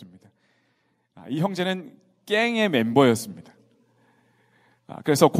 있었습니다. 아, 이 형제는 깽의 멤버였습니다. 아, 그래서